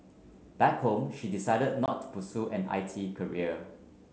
back home she decided not to pursue an I T career